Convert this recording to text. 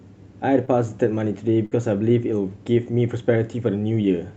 I deposited money today because I believe it will give me prosperity for the New Year